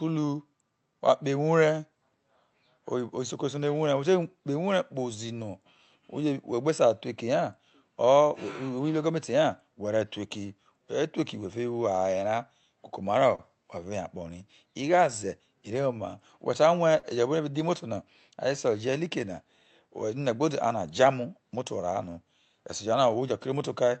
isukulu wha kpo ewure, oyibo owho isoko resei no ewure, no̱ whe te kpo ewure kpozi no we gbe ta thuo eki ha or wo iluo ego mati ha were tho eki, whe je aye ra wa aro aye ra we re yo akpo ri. Igho aze ire woma ha, whe sai rue ejo buobu no a be dhe imoto na no a re se glk na nine gbe ode an a jamo imoto rahe no esejo ha ano owho jo keria imoto kai